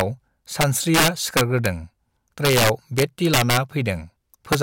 सानस्त्रिआ सिखारग्रोदों ट्रेआव bed tea लाना फैदों फोजा